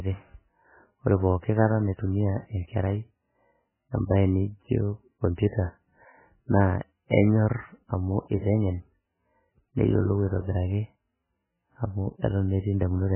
ore poki kata naitumia enkerai embaye naijo computer naa enyorr amu iteng'en neyiolou aitobiraki amu eton metii indamunot